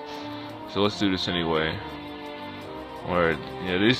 So let's do this anyway. Alright, yeah, these